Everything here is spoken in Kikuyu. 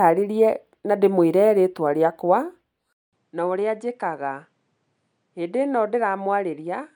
ndĩmũtarĩrie na ndĩmwĩre rĩtwa rĩakwa, na ũrĩa njĩkaga, hĩndĩ ĩno ndĩramwarĩria,